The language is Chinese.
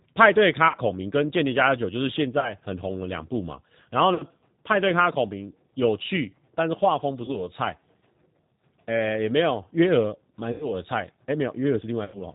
派对咖孔明》跟《间谍加加酒》就是现在很红的两部嘛。然后呢，《派对咖孔明》有趣。但是画风不菜，诶也没有约尔蛮我的菜，诶没有约尔是另外哦。